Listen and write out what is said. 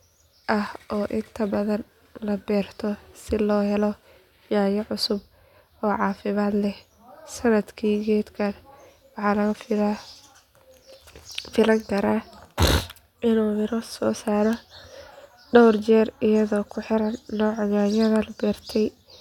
ah oo inta badan la beerto si loo helo yaanyo cusub oo caafimaad leh sannadkii geedkan waxaa laga filan karaa inuu midho soo saaro dhowr jeer iyadoo ku xiran nooca yaanyada la beertay